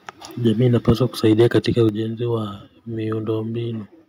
Jamii inapaswa kusaidia katika ujenzi wa miundombinu.